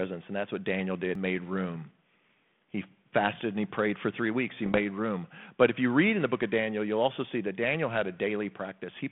presence. And that's what Daniel did. made room. He fasted and he prayed for three weeks. He made room. But if you read in the book of Daniel, you'll also see that Daniel had a daily practice. He